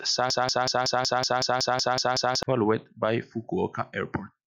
Saga followed by Fukuoka Airport.